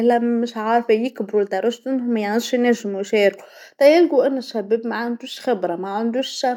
مش عارفه يكبرو لدرجة أنهم مايعودش ينجمو يشاركو، طيب يمكن أنو الشباب ما عندوش خبره ما عندوش